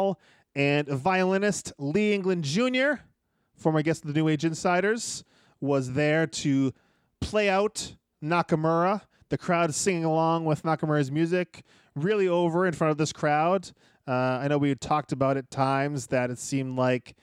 and violinist Lee England Jr., former guest of the New Age Insiders, was there to play out Nakamura. The crowd singing along with Nakamura's music, really over in front of this crowd. Uh, I know we talked about at times that it seemed like